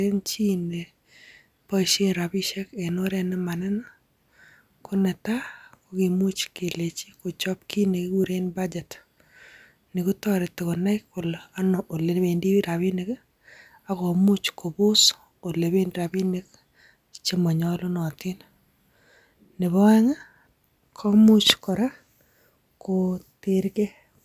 chi neboishien rabisiek en oret nemaniin konetai ko kimuuch kelenyii kochob kit nekiikuren bachet. Nekito retii konai kole anoo olebendii rabinik i akomuch kobos olebendii rabinik chemonyolunotiin. Nebo oeng komuch kora kotergei